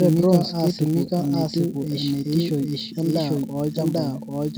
Ore drones keitumika asipu enetiu eishoi endaa